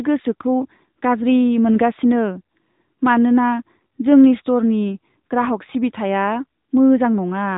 गोसोखौ गाज्रि मोनगासिनो मानोना जोंनि स्टरनि ग्राहक सिबिथाया मोजां नङा।